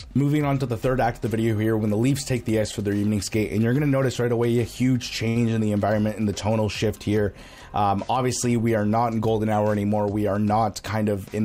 Moving on to the third act of the video here, when the Leafs take the ice for their evening skate, and you're gonna notice right away a huge change in the environment and the tonal shift here. Um, Obviously, we are not in golden hour anymore. We are not kind of in